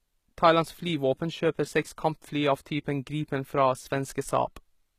Thailands flyvåpen kjøper seks kampfly av typen Gripen fra svenske Saab.